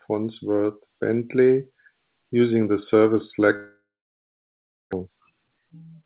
Fonzworth Bentley using the service slacker song